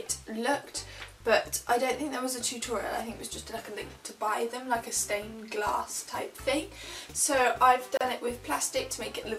it looked but I don't think there was a tutorial I think it was just like a link to buy them like a stained glass type thing so I've done it with plastic to make it a little